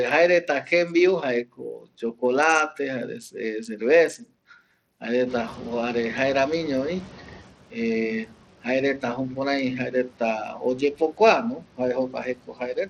jaereta jeimbiu jaeko chokolate jare cerveza jaereta jare ajeramiñovi jaereta jukurai jaereta oyepokuano jae jokua jeko jaereta